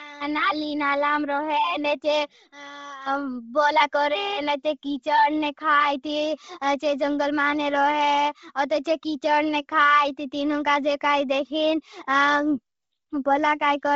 नाली नालाम रोहे। बोला करे, कीचट में खाईती, जंगल में रोहे। कीचट में खाईती, तीनु काजे काई देखें। बोला काई